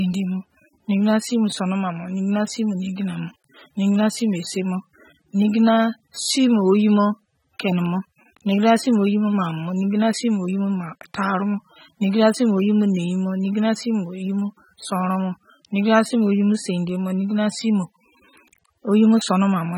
sondiomon nigina si mon sonoma mon nigina si mon nigina si mon nigina si mon ise mon nigina si mon ogi mon kene mon nigina si mon ogi mamono nigina si mon ogi mon tarumon nigina si mon ogi mon sunrou mon nigina si mon ogi mon sunrou nigina si mon ogi mon sunrou mamon